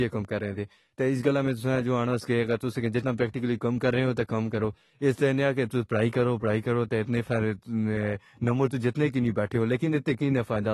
ہی کام کرنے دے۔ تے اس گلاں وچ تساں جو آکھدے او، اس دا مطلب اے کہ جتنا پریکٹیکل ہووے، اتنا ہی کام کرو۔ ایہ نئیں کہ صرف پڑھائی کرو پڑھائی کرو. نمبر چاہے جتنے وی ہون، لیکن